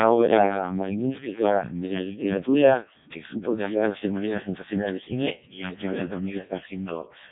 obra magnífica de la literatura que supo trasladarse de manera sensacional al cine y a que ahora también lo está haciendo